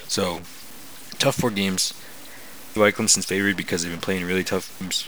So tough four games. why Clemson's favored because they've been playing really tough teams,